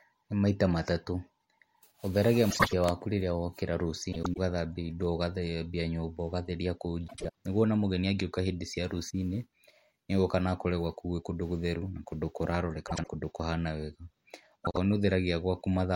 Nĩ maita matatũ, ũtheragia mũciĩ waku rĩrĩa wokĩra rũcinĩ ũgathambia indo, ũgatheria kũu nja nĩguo ona mũgeni angĩũka hĩndĩ ya rucinĩ nĩegũka na akore kũndu gwaku gũgũtheru na kũndũ kũraroreka na kũndũ kũhana wega. Oho nĩũtheragia gwaku mathaa